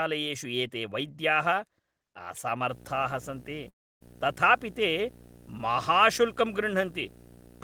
चिकित्सालयेषु एते वैद्याः असमर्थाः सन्ति, तथापि ते महाशुल्कं गृह्णन्ति, प्राप्तुं